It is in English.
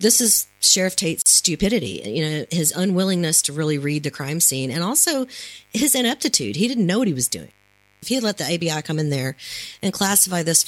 this is Sheriff Tate's stupidity, you know, his unwillingness to really read the crime scene and also his ineptitude. He didn't know what he was doing. If he had let the ABI come in there and classify this